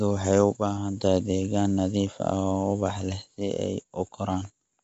waxay u baahan tahay deegaan nadiif ah oo ubax leh si ay u koraan.